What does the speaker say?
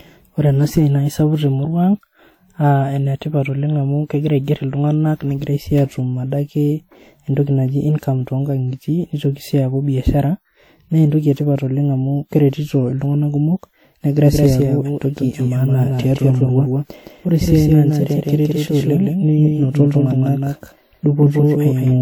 ore ena siai naa isapuk temurua ang naaenetipat oleng amu kegira aigerr iltunganak negirai sii aatum entoki naji [income]toonkangitie neitoki sii aaku biashara neentoki etipat keretito iltunganakan kumok nenoto iltunganak dupoto eimu